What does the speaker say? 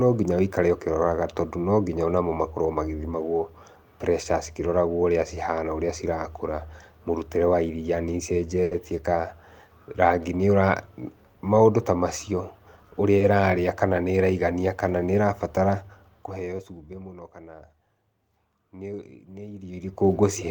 no nginya ũikarage ũkĩroraga no nginya onamo makĩroragwo magĩthima, cigaikaraga cikĩroragwo ũrĩa cihana, ũrĩa cirakũra, mũrutĩre wa iria, nĩ icenjetie rangĩ nĩũra, maũndũ ta macio, ũrĩa ĩrarĩa kana nĩ ĩraigania, nĩrabatara kũheo cumbĩ mũno kana nĩ irio irĩkũ ngũcihe